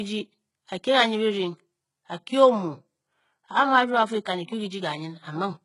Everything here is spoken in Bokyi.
kijii, a kye kanyi byirying a kyi omu A amu a-ryu ng a fu. e kan e kyu kijii kanyin a ming